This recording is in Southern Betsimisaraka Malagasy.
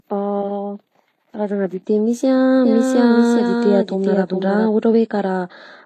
Karazagna dite misy a: misy a dite atao aminà ravin-draha ohatra hoe karaha